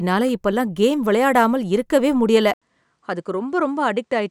என்னால இப்பல்லாம் கேம் விளையாடாமல் இருக்கவே முடியல. அதுக்கு ரொம்ப ரொம்ப அடிக்ட்